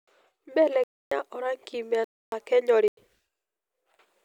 belekenya orangi metaa kenyori